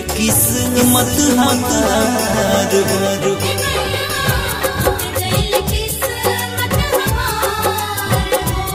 किस्मत हमार हो